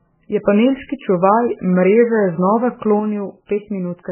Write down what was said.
Je pa nemški čuvaj mreže znova klonil pet minut